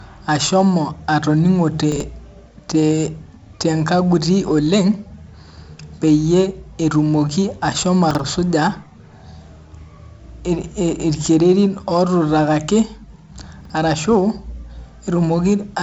ashomo atoningo tenkaguti oleng peyie etumoki ashomo atusuja irkererin otuutaki arashu etumoki ashomo